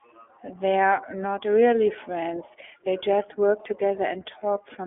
They are not really friends, they just work together and talk from